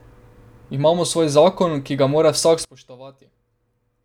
Imamo svoj zakon, ki ga mora vsak spoštovati.